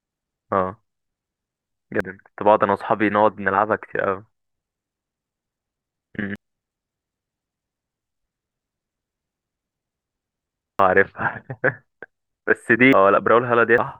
اه جامدة جدا كنت بقعد أنا وأصحابي نقعد نلعبها كتير أوي أمم، اه عارفها بس دي اه، لا براول هالا ديت صح؟